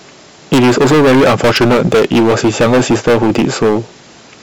IT is also very unfortunate that IT was his younger sister who did so